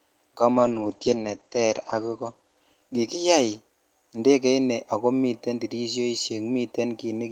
komonutyit enter ak iko kikiyai indegeni akomi tirishoishekak komuten kit nekoi